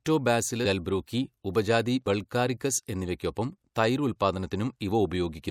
Lactobacillus delbrueckii ഉപജാതി bulgaricus എന്നിവയ് ക്കൊപ്പം തൈര് ഉൽപാദനത്തിനും ഇവ ഉപയോഗിക്കുന്നു.